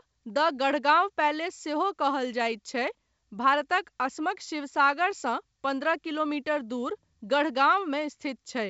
द Garhgaon palace सेहो कहल जायत छै, भारतक असमक शिवसागरसँ पन्द्रह किलोमीटर दूर गढ़गांवमे स्थित छै।